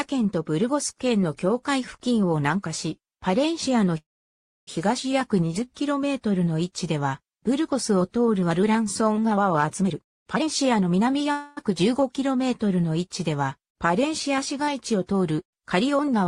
ア県とブルゴス県の境界付近を南下し、パレンシアの東約 20km の位置では、ブルゴスを通るワルランソン川を集めるパレンシアの南約 15km の位置では、パレンシア市街地を通るカリオン川